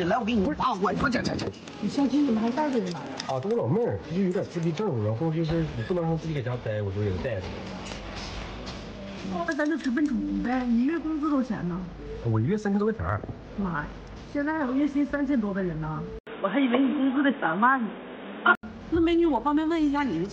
来，我给你问。啊，我我这这这，你相亲怎么还带着你妈呀？啊，这我老妹儿，她就有点自闭症，然后就是你不能让自己在家待，我就给她带着。那咱就直奔主题呗。你月工资多少钱呢？我一月三千多块钱。妈呀，现在还有月薪三千多的人呢？我还以为你工资得三万呢。啊。那美女，我方便问一下，你是